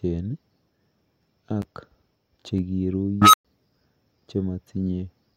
ak chekiruiyo chematinye